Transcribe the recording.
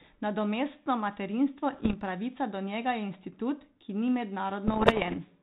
Nadomestno materinstvo in pravica do njega je institut, ki ni mednarodno urejen.